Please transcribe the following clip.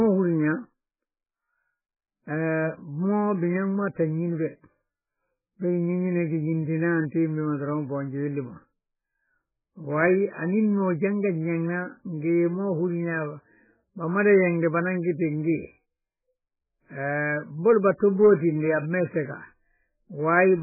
ma húrinyaa, mo biñaŋ maa tta ñíni be. bége nñín ñine, giñintina antiimbi ma doroŋ boonji willi ma. Waaye, anín ma ujangan yeeŋna, ngi hi ma húrin yaa bamada yeeŋde banan giti mbii. Mbolo baato bóotinde a mmeesi ga. Waayi